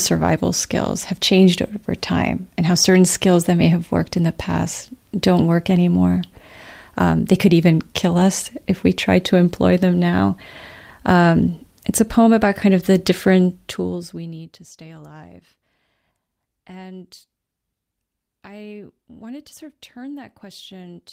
survival skills have changed over time and how certain skills that may have worked in the past don't work anymore. Um, they could even kill us if we tried to employ them now. Um, it's a poem about kind of the different tools we need to stay alive. And I wanted to sort of turn that question